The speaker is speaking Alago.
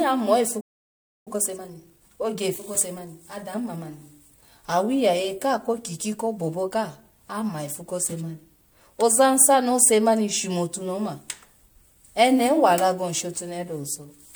amu pu ko semani ogya ipu ko se mani, adahi mamani, wiya ikka ko kiki ko popo kaha ama ipu ko semani ozani sa ose mani shotunehe noma enehi wa lago ny shotunehe dowuso,